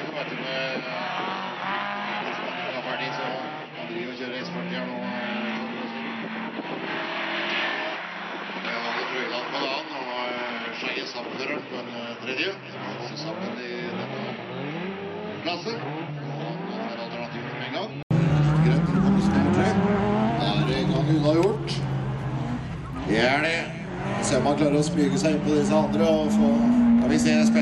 Kjøre S40 her nå. Det eh, var Frøyland på dagen og Skeie Samføreren på den tredje. Sammen i den Det er det. Se om han klarer å spryke seg inn på disse andre. og få... Da vi se, det er